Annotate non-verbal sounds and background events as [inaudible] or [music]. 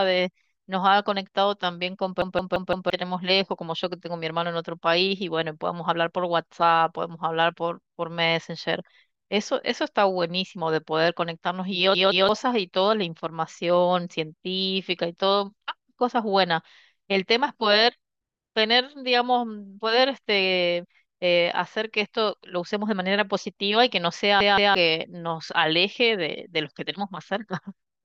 nos ha conectado también con personas que por ahí tenemos lejos, como yo que tengo a mi hermano en otro país, y bueno, podemos hablar por WhatsApp, podemos hablar por, por Messenger. Eso, eso está buenísimo de poder conectarnos y otras cosas y toda la información científica y todo, ah, cosas buenas. El tema es poder tener, digamos, mm, poder este, eh, hacer que esto lo usemos de manera positiva y que no sea algo que nos aleje de, de los que tenemos más cerca. [laughs]